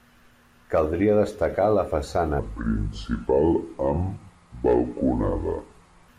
Caldria destacar la façana principal amb balconada.